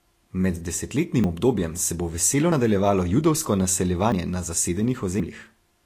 Med desetletnim obdobjem se bo veselo nadaljevalo judovsko naseljevanje na zasedenih ozemljih.